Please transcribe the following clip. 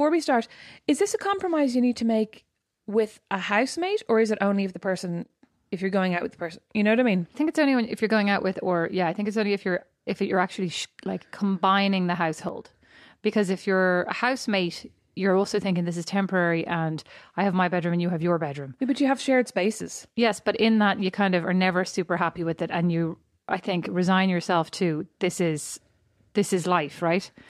we start, is this a compromise you need to make with a housemate, or is it only if the person, if you're going out with the person? You know what I mean? I think it's only when, if you're going out with, or yeah, I think it's only if you're if you're actually sh- like combining the household. Because if you're a housemate, you're also thinking this is temporary and I have my bedroom and you have your bedroom. Yeah, but you have shared spaces. Yes, but in that you kind of are never super happy with it and you I think resign yourself to this is this is life, right?